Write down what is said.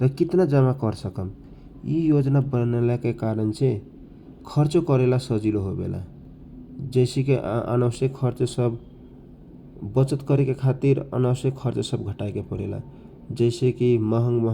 र कितना जम्मा रक सकम । यि योजना बनाएला के कारण से खर्चो करेला सजिलो होबेला जैसे कि आ अनावश्यक खर्च तब वचत करेके खातिर अनावश्यक खर्च सब घटाएके परेला । जैसे कि महंग